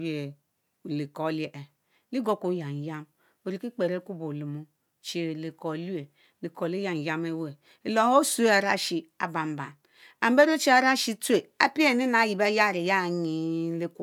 eyuerr lee- Kor alikeehh; Ligorka yamyan orikikperr Akubo olemo chi lekor uyounyam Ewen; Elong oh Swear Anashi Abam band And beh rue Chi Arashi tsuerr ápie ininah ayie beh yároya-ṁni le